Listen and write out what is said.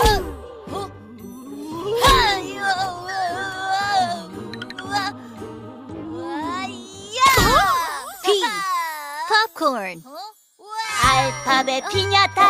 팝콘 알파벳 피냐타를